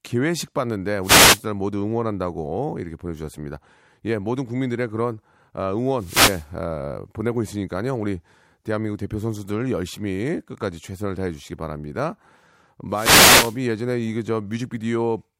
기회식 받는데 우리 선수들 모두 응원한다고 이렇게 보내주셨습니다. 예, 모든 국민들의 그런 아, 응원 예 아, 보내고 있으니까요. 우리 대한민국 대표 선수들 열심히 끝까지 최선을 다해 주시기 바랍니다. 마일럽이 예전에 이거저 뮤직비디오